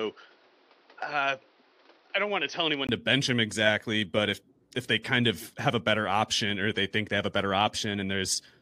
uh, I don't want to tell anyone to bench him exactly, but if if they kind of have a better option or they think they have a better option and there's